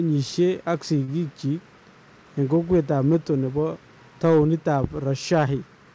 komenyisyee ak sikiik chik en kokweetab metoo nebo towunitab Rajshahi .